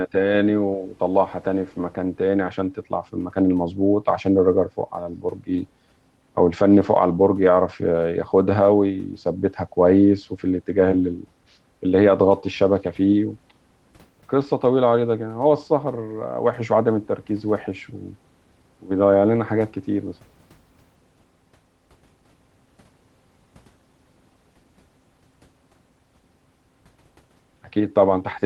تاني وطلعها تاني في مكان تاني عشان تطلع في المكان المظبوط عشان الرجل فوق على البرج أو الفني فوق على البرج يعرف ي- ياخدها ويثبتها كويس وفي الاتجاه اللي, اللي هي تغطي الشبكة فيه قصة طويلة عريضة كده هو السهر وحش وعدم التركيز وحش و- وبيضيع لنا حاجات كتير بس أكيد طبعا تحت